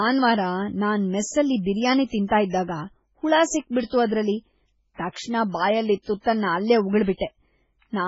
ಭಾನ್ವಾರ ನಾನ್ ಮೆಸ್ಸಲ್ಲಿ ಬಿರಿಯಾನಿ ತಿಂತಾ ಇದ್ದಾಗ ಹುಳ ಸಿಕ್ಬಿಡ್ತು ಅದ್ರಲ್ಲಿ, ತಕ್ಷಣ ಬಾಯಲ್ಲಿದ್ ತುತ್ತನ್ನ‌ ಅಲ್ಲೇ ಉಗುಳ್ಬಿಟ್ಟೆ.